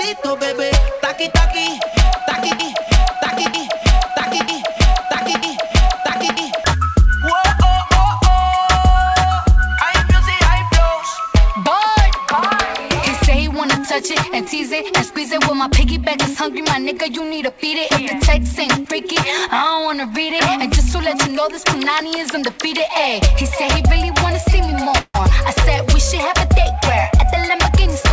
bebé. Taqui taqui, taqui taqui Oh, oh, oh, Bye he said wanna I I touch it and tease it and squeeze it. With my piggyback is hungry, my nigga, you need to feed it. If the text ain't freaky, I don't wanna read it. And just to let you know, this Panani is undefeated. Ay. Eh? He said he really wanna see me more. I said we should have a date where at the Lamborghini